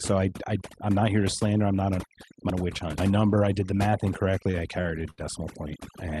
So I, I I'm not here to slander. I'm not on a witch hunt. My number I did the math incorrectly. I carried a decimal point and